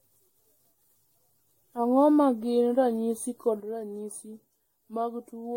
Ang'o ma gin ranyisi kod ranyisi mag tuwo